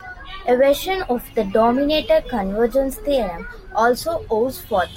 A version of the dominated convergence theorem also holds for